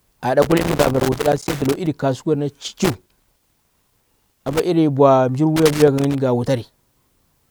ana kulini migha bara wuti ɗa sai mighi loo iri kasuku na chi cheu apaa iri bwaa minijr wayaku wayaku ni gawutari